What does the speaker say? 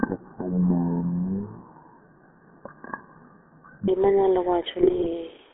kamano gima anyalo wachoni